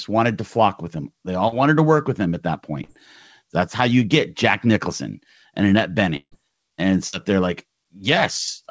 wanted to flock with him. They all wanted to work with him at that point. That's how you get Jack Nicholson and Annette Bening and so They're like, yes,